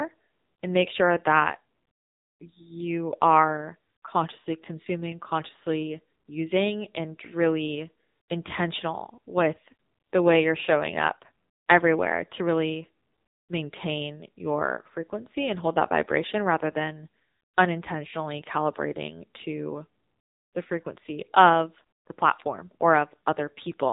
and make sure that you are consciously consuming, consciously using, and really intentional with the way you're showing up everywhere to really maintain your frequency and hold that vibration rather than unintentionally calibrating to the frequency of the platform or of other people